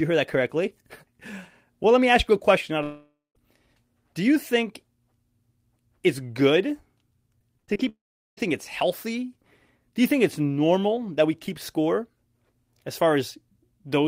you heard that correctly. well, let me ask you a question out of Do you think it's good to keep think it's healthy? Do you think it's normal that we keep score as far as those